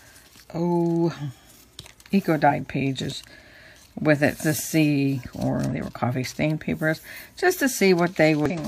oh, eco-dyed pages with it to see, or they were coffee stain papers, just to see what they would looking